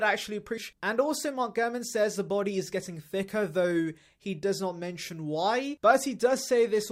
actually appreciate And also Mark Gurman says the body is getting thicker, though he does not mention why. But he does say this